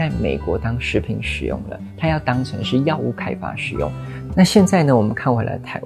在美国当食品使用了，它要当成是药物开发使用。那现在呢？我们看回来台